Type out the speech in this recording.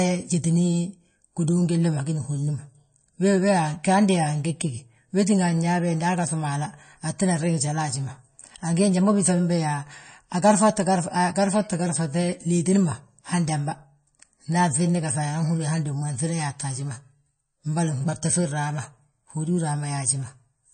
yaa giduuŋ gilli ma, gini hódni ma, hande wa angegegi. Wee tínga nyaa be nda agaŧ mo hala, atinan riŋi jala haji ma. Angi gee njal mo biiŧa be yaa, agarfati garfate liitini ma, handamba nga anŧidni gaŧ, anan húri yaa handommu anŧida yaata haji ma, mbolo fɓabte fi nraama, hódi raama yaa haji ma,